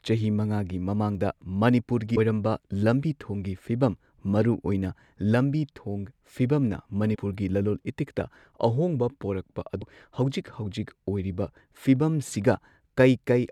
ꯆꯍꯤ ꯃꯉꯥꯒꯤ ꯃꯃꯥꯡꯗ ꯃꯅꯤꯄꯨꯔꯒꯤ ꯑꯣꯏꯔꯝꯕ ꯂꯝꯕꯤ ꯊꯣꯡꯒꯤ ꯐꯤꯕꯝ ꯃꯔꯨꯑꯣꯏꯅ ꯂꯝꯕꯤ ꯊꯣꯡ ꯐꯤꯕꯝꯅ ꯃꯅꯤꯄꯨꯔꯒꯤ ꯂꯂꯣꯜ ꯏꯇꯤꯛꯇ ꯑꯍꯣꯡꯕ ꯄꯣꯔꯛꯄ ꯑꯗꯨ ꯍꯧꯖꯤꯛ ꯍꯧꯖꯤꯛ ꯑꯣꯏꯔꯤꯕ ꯐꯤꯕꯝꯁꯤꯒ ꯀꯩ ꯀꯩ